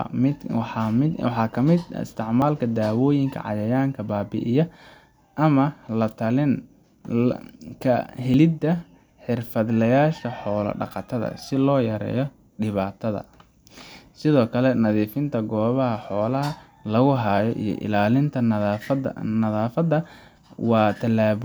waxaa ka mid ah isticmaalka daawooyinka cayayaanka baabi’iyaa ama la-talin ka helidda xirfadlayaasha xoolo dhaqatada si loo yareeyo dhibaatada. Sidoo kale, nadiifinta goobaha xoolaha lagu hayo iyo ilaalinta nadaafadda waa tallaabooyin